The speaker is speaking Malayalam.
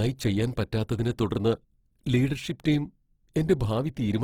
ചെയ്യാൻ പറ്റാത്തതിനെത്തുടർന്ന് ലീഡർഷിപ് ടീം എന്റെ ഭാവി